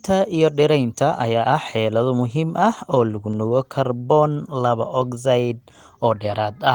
iyo dhiraynta ayaa ah xeelado muhiim ah oo lagu nuugo kaarboon laba ogsaydh oo dheeraad